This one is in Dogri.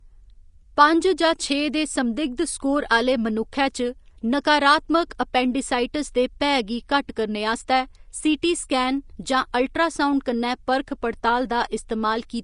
पंज जां छे दे संदिग्ध स्कोर आह्‌‌‌ले मनुक्खै च, नकारात्मक एपेंडिसाइटिस दे भैऽ गी घट्ट करने आस्तै सी.टी. स्कैन जां अल्ट्रासाउंड कन्नै परख पड़ताल दा इस्तेमाल